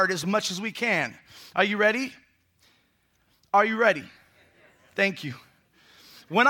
as much as we can. Are you ready? Are you ready? Thank you. When